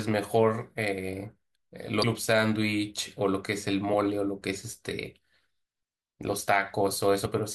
mejor eh, eh, lo club sándwich o lo que es el mole o lo que es este los tacos o eso, pero